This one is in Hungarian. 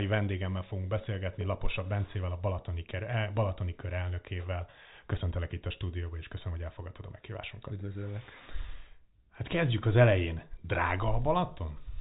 vendégemmel fogunk beszélgetni, Laposabb Bencével, a Balatoni, Kör, e, Balatoni Kör elnökével. Köszöntelek itt a stúdióba, és köszönöm, hogy elfogadtad a meghívásunkat. Üdvözöllek. Hát kezdjük az elején. Drága a Balaton?